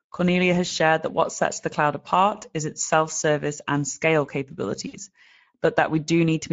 Cornelia has shared that what sets the cloud apart is its self service and scale capabilities, but that we do need to